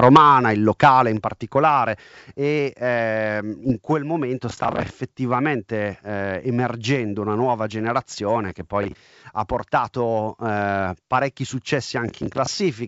romana, il locale in particolare e ehm, in quel momento stava effettivamente emergendo una nuova generazione che poi ha portato parecchi successi bassi anche in classifica,